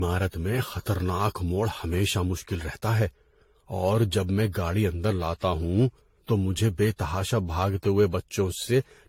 عمارت میں خطرناک موڑ ہمیشہ مشکل رہتا ہے اور جب میں گاڑی اندر لاتا ہوں تو مجھے بے تحاشا بھاگتے ہوئے بچوں سے